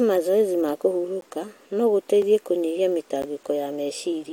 mazoezi ma kũhurũka no gũteithie kũnyihia mĩtangĩko ya meciria.